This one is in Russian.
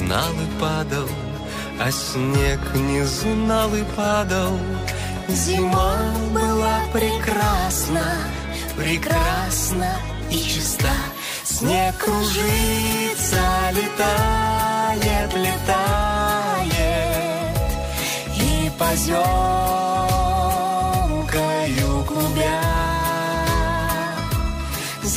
знал и падал А снег не знал и падал Зима была прекрасна Прекрасна и чиста Снег кружится, летает, летает И позер